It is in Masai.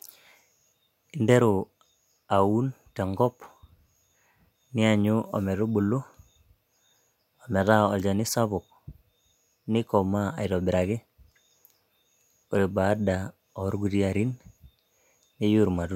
interu aun tenkop nianyu ometubulu ometaa olchani sapuk nikomaa aitobiraki ore baada oo irkuti arin neyiu irmatunda,